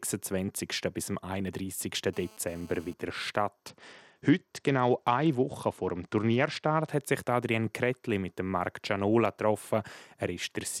26. bis zum 31. Dezember wieder statt. Heute, genau eine Woche vor dem Turnierstart, hat sich Adrian Kretli mit dem Marc Gianola getroffen. Er ist der